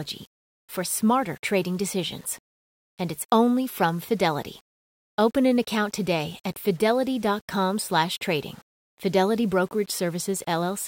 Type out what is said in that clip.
for smarter trading decisions. And it's only from Fidelity. Open an account today at fidelity.com/trading. Fidelity Brokerage Services LLC,